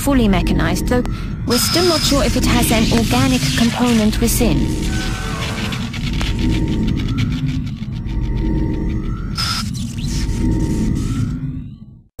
fully mechanized, though we're still not sure if it has an organic component within.